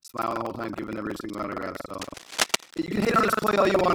smiling the whole time, giving every single autograph. So you can hate on his play all you want